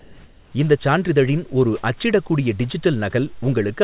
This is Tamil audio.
இந்தச் சான்றிதழின் ஓர் அச்சிடக்கூடிய டிஜிட்டல் நகல் உங்களுக்கு